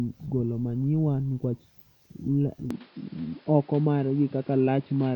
golo manyiwa niwach la, oko margi kaka lach